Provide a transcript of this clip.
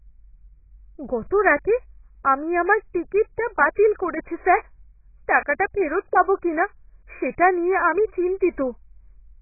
গতরাতে আমি আমার টিকিটটা বাতিল করেছি, স্যার। টাকাটা ফেরত পাবো কিনা সেটা নিয়ে আমি চিন্তিত।